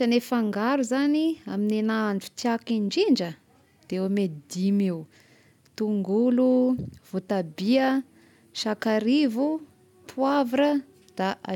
isane fangaro zagny amin'gne nahandro tiako indrindra de eo amine dimy eo, tongolo, votabia, sakarivo, poivre da